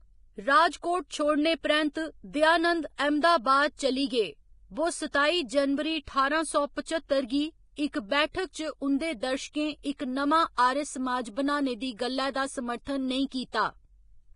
राजकोट छोड़ने परैंत्त, दयानंद अहमदाबाद चली गे, बो सताई जनवरी ठारां सौ पच्चतर गी इक बैठक च उं'दे दर्शकें इक नमां आर्य समाज बनाने दी गल्लै दा समर्थन नेईं कीता।